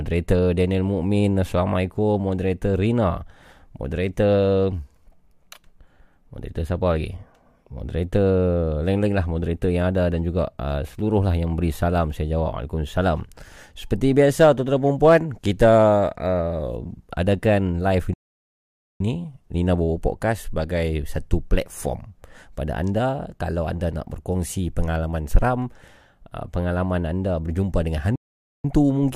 moderator Daniel Mukmin. Assalamualaikum moderator Rina Moderator moderator siapa lagi moderator lain-lain lah moderator yang ada dan juga uh, seluruh lah yang beri salam saya jawab Waalaikumsalam seperti biasa tuan-tuan dan kita uh, adakan live ini Nina Bobo Podcast sebagai satu platform pada anda kalau anda nak berkongsi pengalaman seram ah, pengalaman anda berjumpa dengan hantu